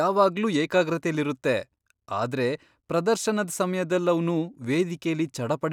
ಯಾವಾಗ್ಲೂ ಏಕಾಗ್ರತೆಯಲ್ಲಿರುತ್ತೆ, ಆದ್ರೆ ಪ್ರದರ್ಶನದ್ ಸಮ್ಯದಲ್ ಅವ್ನು ವೇದಿಕೆಲಿ ಚಡಪಡಿಸ್ತಾ